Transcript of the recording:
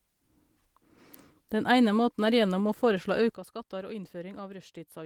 Den eine måten er gjennom å foreslå auka skattar og innføring av rushtidsavgift.